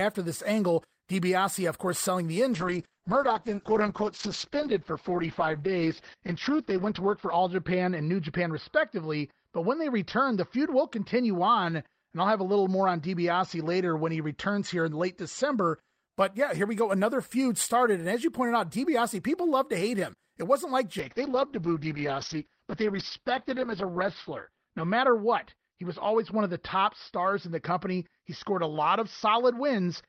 after this angle. DiBiase, of course, selling the injury. Murdoch then, quote unquote, suspended for 45 days. In truth, they went to work for All Japan and New Japan, respectively. But when they return, the feud will continue on. And I'll have a little more on DiBiase later when he returns here in late December but yeah, here we go. Another feud started. And as you pointed out, DiBiase, people love to hate him. It wasn't like Jake. They loved to boo DiBiase, but they respected him as a wrestler. No matter what, he was always one of the top stars in the company. He scored a lot of solid wins